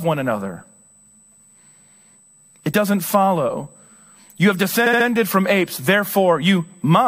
one another doesn't follow. You have descended from apes, therefore you